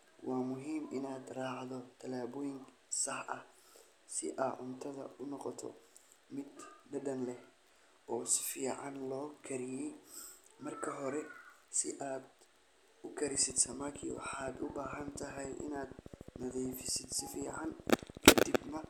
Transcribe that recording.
waa muhiim inaad raacdo tallaabooyin sax ah si ay cuntadu u noqoto mid dhadhan leh oo si fiican loo kariyey. Marka hore, si aad u karisid samaki, waxaad u baahan tahay inaad nadiifisid si fiican, ka dibna